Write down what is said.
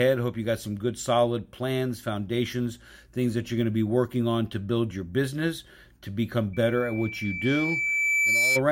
Hope you got some good, solid plans, foundations, things that you're going to be working on to build your business, to become better at what you do, and all